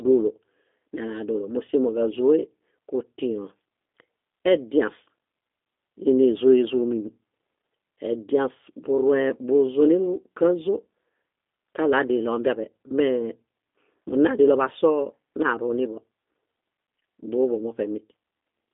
dóolo músimoġazoe kutiilõ. Ediãs, énazoezomimi. Ediãs burũe buzunilu kázo kaɭoadiɭo ombiaḃe mee munaaduɭo baso narũniḃo bóoḃo muṗemi.